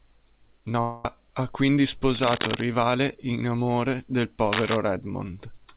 Nora ha quindi sposato il rivale in amore del povero Redmond.